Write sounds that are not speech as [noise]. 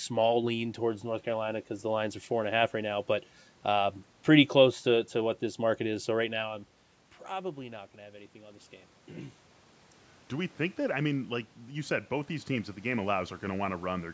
small lean towards North Carolina because the lines are four and a half right now, but um, pretty close to, to what this market is. So right now I'm probably not going to have anything on this game. [clears throat] Do we think that? I mean, like you said, both these teams, if the game allows, are going to want to run. They're